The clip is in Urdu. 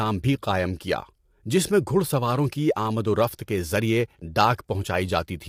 بھی قائم کیا، جس میں گھڑ سواروں کی آمد و رفت کے ذریعے ڈاک پہنچائی جاتی